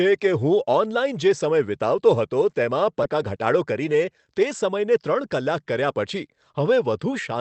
છે કે, હું ઓનલાઈન જે સમય વીતાવતો હતો તેમાં ટકા ઘટાડો કરીને તે સમયને 3 કલાક કર્યા પછી હવે વધુ